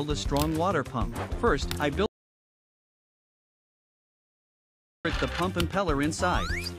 a strong water pump. First, I build the pump impeller inside.